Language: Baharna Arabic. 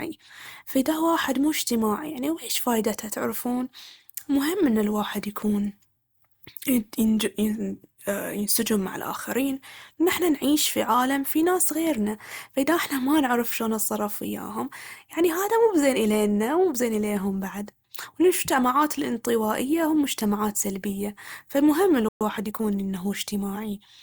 فاذا الواحد مو اجتماعي، يعني ويش فايدته تعرفون؟ مهم ان الواحد يكون يج- ينج- ينسجم مع الآخرين، واحنا نعيش في عالم فيه ناس غيرنا. اذا احنا ما نعرف شلون نتصرف وياهم يعني هذا موب زين الينا وموب زين اليهم بعد. المجتمعات الانطوائية هم مجتمعات سلبية، فمهم الواحد يكون ان هو اجتماعي.